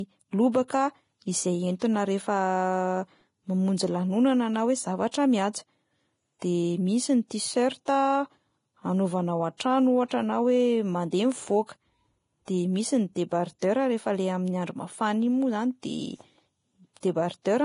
lobaka, izay entina rehefa mamonjy lanonana na hoe zavatra mihaja, de misy ny tiserta anaovana ao an-trano ohatra na hoe mandeha mivoaka, de misy ny débardeur rehefa le amin'ny andro mafana iny moa zany de débardeur